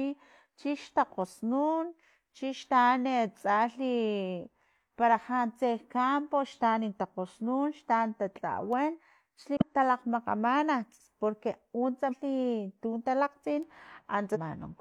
chik- chik takgosnun chixtaan atsalhi para jantse campo xtaan takgosnun xtaan tatlawan talakgmakgamana porque utsamali tu talakgtsin antsats takgamanankutun.